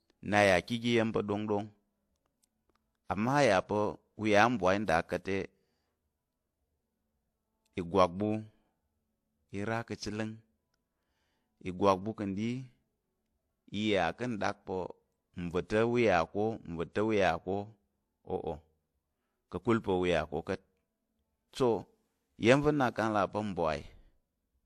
Nna yà ká̱ oga iya̱m pa̱ ɗongɗong amma a yà pa̱, u yà mbwai nda ka̱t te, ìgwak ɓu i ra ka̱ chiləng, ìgwak ɓu ka̱ ɗi i yà ká̱ nɗak pa̱ nva̱ ta̱ u yà ko, nva̱ ta̱ yà ko o'o, ka̱kul pa̱ u yà ko ka̱t, so iya̱m nak kang n là pa̱ mbwai